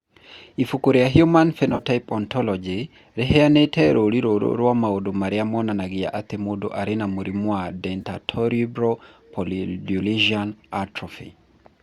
Ibuku rĩa Human Phenotype Ontology rĩheanĩte rũũri rũrũ rwa maũndũ marĩa monanagia atĩ mũndũ arĩ na mũrimũ wa Dentatorubral pallidoluysian atrophy.